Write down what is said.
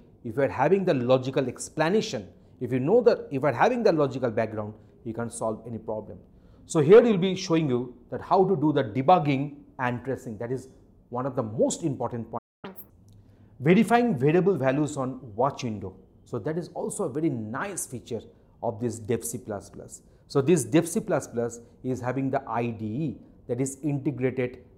if you are having the logical explanation, if you know that if you are having the logical background, you can solve any problem. So here we will be showing you that how to do the debugging and tracing that is one of the most important points. Verifying variable values on watch window. So that is also a very nice feature of this DevC++. So this DevC++ is having the IDE that is integrated